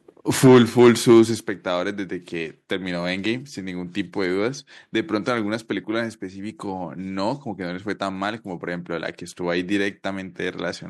full, full sus espectadores desde que terminó Endgame, sin ningún tipo de dudas. De pronto en algunas películas en específico, no, como que no les fue tan mal, como por ejemplo la que estuvo ahí directamente relacionada,